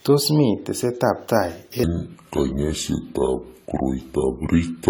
Tos mi tesetab tai eng' kanyoisetab koroitoab Richter?